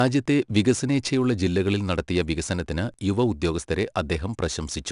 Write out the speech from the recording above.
രാജ്യത്തെ വികസനേച്ഛയുള്ള ജില്ലകളിൽ നടത്തിയ വികസനത്തിന് യുവ ഉദ്യോഗസ്ഥരെ അദ്ദേഹം പ്രശംസിച്ചു.